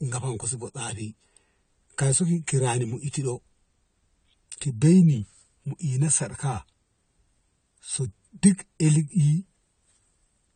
gafan do tsafi kai so ki rani mu iti ɗo ki dai ni mu ina saɗaka suk duk ele i